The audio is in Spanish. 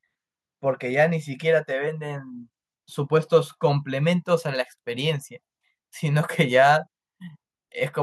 porque ya ni siquiera te venden supuestos complementos a la experiencia, sino que ya es